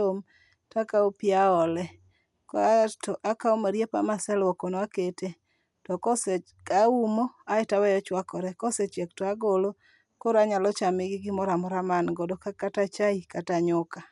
to akawo pi aole kaesto akawo marieba maseluoko no akete. To kose aumo aeto aweyo chwakore. Kosechiek to agolo koro anyalo chame gi gimoro amora ma an godo kata chae kata nyuka.